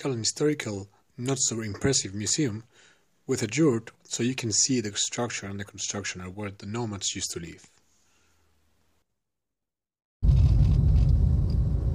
and historical, not so impressive museum with a yurt so you can see the structure and the construction of where the nomads used to live.